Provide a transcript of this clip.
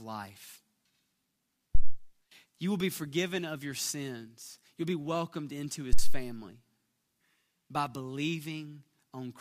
life. You will be forgiven of your sins. You'll be welcomed into His family by believing on